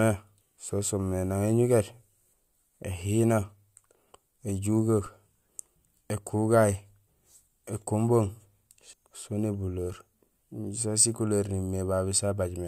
so soomé nang éñugéét, éhina, éjugeek, ékugay, ékombong, soon ébuleer, injé sasu sikuleer nimimé babé sa baaj mé.